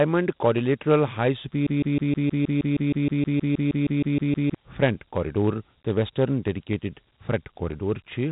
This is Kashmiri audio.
diamond quadrilateral high speed freight corridor تہٕ وٮ۪سٹرن ڈیڈیکیٹڈ فریٹ کوریڈور چھِ